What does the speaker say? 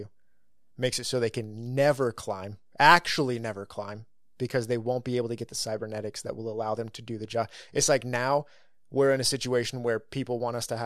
makes it so they can never climb, actually never climb, because they won't be able to get the cybernetics that will allow them to do the job. It's like now we're in a situation where people want us to